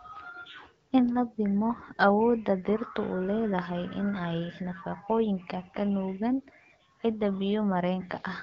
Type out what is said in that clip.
In la dhimo awoodda dhirtu u leedahay in ay nafaqooyinka ka nuugaan ciidda biyo-mareenka ah.